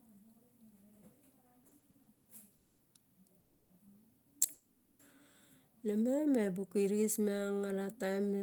ne miang me bu kirixis miang ara taem e